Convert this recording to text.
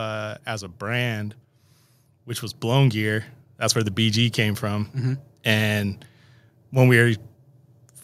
uh, as a brand, which was blown gear. That's where the BG came from. Mm-hmm. And when we were